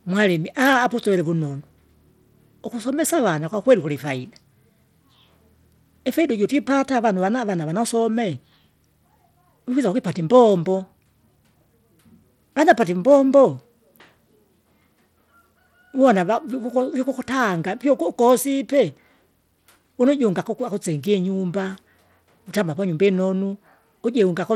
mwalimi apo uswle vunonu ukusomesa avana kwakweli kulifaida, ifaid iji twipata avanu vana vana vanasome, vikwisa wipata imbombo, laza pate imbombo! uwina va vikukwa vikukutanga, vyiuko ukosipe, unu ujungi akuku akusengie inyumba, kutama panyumba inonu ujungi